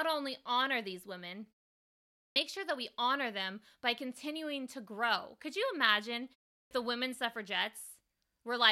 only honor these women, make sure that we honor them by continuing to grow. Could you imagine the women suffragettes were like,